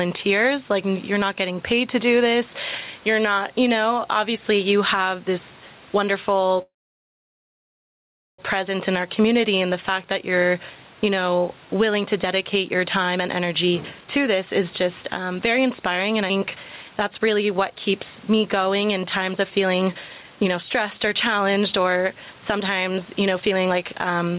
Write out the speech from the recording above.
volunteers. Like, you're not getting paid to do this. You're not, you know, obviously you have this wonderful presence in our community and the fact that you're, you know, willing to dedicate your time and energy to this is just um, very inspiring. And I think that's really what keeps me going in times of feeling you know, stressed or challenged or sometimes, you know, feeling like um,